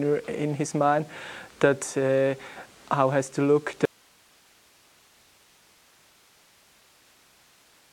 in his mind. That uh, how has to look